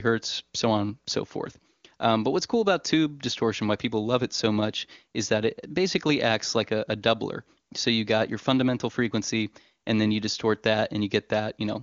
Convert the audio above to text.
hertz, so on so forth. Um, but what's cool about tube distortion, why people love it so much, is that it basically acts like a, a doubler. So you got your fundamental frequency, and then you distort that, and you get that you know